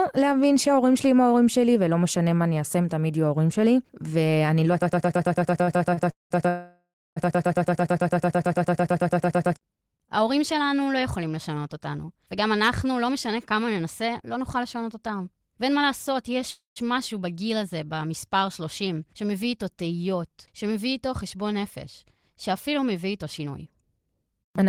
להבין שההורים שלי הם ההורים שלי, ולא משנה מה אני אעשה, הם תמיד יהיו ההורים שלי, ואני לא ההורים שלנו לא יכולים לשנות אותנו, וגם אנחנו, לא משנה כמה ננסה, לא נוכל לשנות אותם. ואין מה לעשות, יש משהו בגיל הזה, במספר 30, שמביא איתו תהיות, שמביא איתו חשבון נפש, שאפילו מביא איתו שינוי.